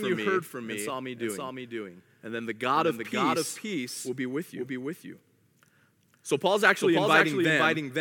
you heard from me and saw me doing. And then the God of peace will be with you. So Paul's actually inviting